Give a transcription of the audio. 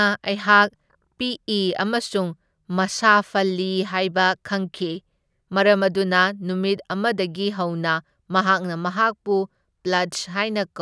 ꯑꯩꯍꯥꯛ ꯄꯤꯛꯏ ꯑꯃꯁꯨꯡ ꯃꯁꯥꯐꯜꯂꯤ ꯍꯥꯢꯕ ꯈꯪꯈꯤ, ꯃꯔꯝ ꯑꯗꯨꯅ ꯅꯨꯃꯤꯠ ꯑꯃꯗꯒꯤ ꯍꯧꯅ ꯃꯍꯥꯛꯅ ꯑꯩꯍꯥꯛꯄꯨ ꯄꯗ꯭ꯖ ꯍꯥꯢꯅ